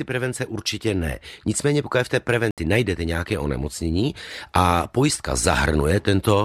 prevence určitě ne. Nicméně, pokud v té prevenci najdete nějaké onemocnění a pojistka zahrnuje tento